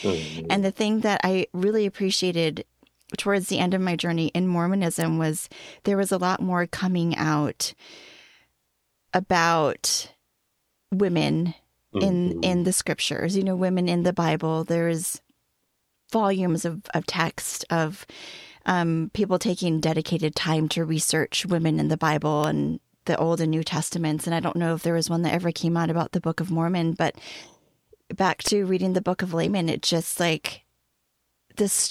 Mm-hmm. And the thing that I really appreciated towards the end of my journey in Mormonism was there was a lot more coming out about women in mm-hmm. in the scriptures, you know, women in the Bible. There's volumes of, of text of um, people taking dedicated time to research women in the Bible and the Old and New Testaments. And I don't know if there was one that ever came out about the Book of Mormon, but back to reading the Book of Laman, it just like the